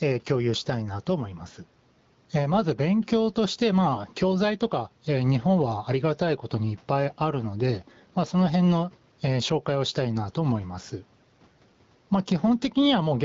えー、共有したいなと思います。えー、まず勉強として、まあ教材とか、えー、日本はありがたいことにいっぱいあるので、まあその辺の、え紹介をしたいなと思います。まあ基本的にはもう